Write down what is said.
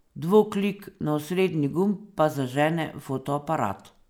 Dvoklik na osrednji gumb pa zažene fotoaparat.